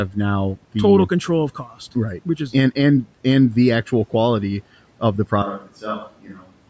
have now the, total control of cost right which is and and and the actual quality of the product itself you know